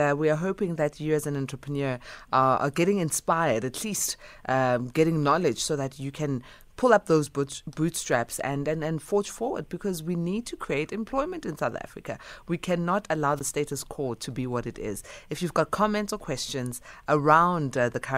uh, we are hoping that you, as an entrepreneur, are, are getting inspired, at least um, getting knowledge, so that you can pull up those boot, bootstraps and, and, and forge forward because we need to create employment in South Africa. We cannot allow the status quo to be what it is. If you've got comments or questions around uh, the